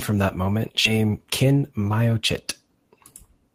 from that moment, she name, Khin Myo Chit.